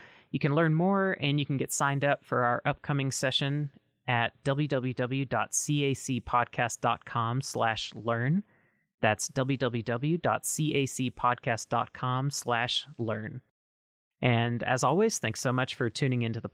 you can learn more and you can get signed up for our upcoming session at www.cacpodcast.com slash learn. That's www.cacpodcast.com slash learn. And as always, thanks so much for tuning into the